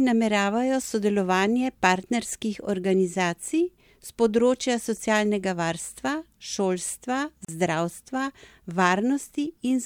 nameravajo sodelovanje partnerskih organizacij s področja socialnega varstva, šolstva, zdravstva, varnosti in